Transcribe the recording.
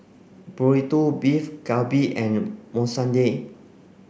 Burrito Beef Galbi and Monsunabe